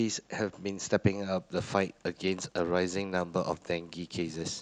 have been stepping up the fight against a rising number of dengue cases